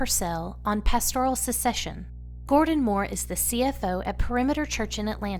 Purcell on pastoral succession. Gordon Moore is the CFO at Perimeter Church in Atlanta.